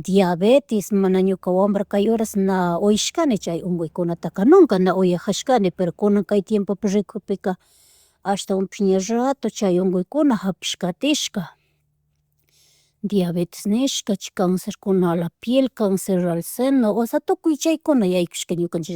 diabetis, mana ñuka wambra kay horas na uyashkana chay uguikunataka nunka na uyajashkani pero kunan kay tiempopi rekugpika ashtawanpish ña ratu, chay unkuykuna hapishkatishka, diabetes nishka, chi cancer kuna a la piel, cancer al seno, o sea tukuy chaykuna yaykushka ñukanchik